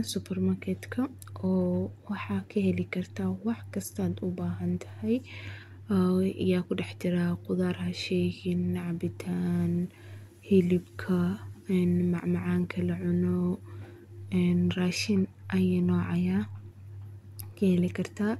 loagano supermarket oo wahakaheli karta waxkasta aad ubahantahay, aya kudaxjiraa, qudar cabitanka hilibka macmacanka lacuno, een rashin ayi noc aya kaheli kartaa,